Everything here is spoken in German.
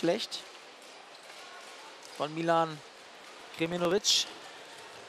schlecht. Von Milan Kreminovic.